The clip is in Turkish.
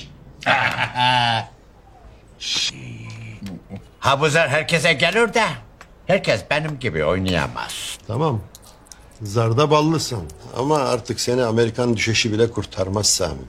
Şimdi... Havuzlar herkese gelir de... ...herkes benim gibi oynayamaz. Tamam. Zarda ballısın. Ama artık seni Amerikan düşeşi bile kurtarmaz Sami